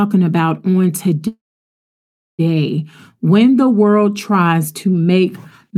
talking about on today. When the world tries to make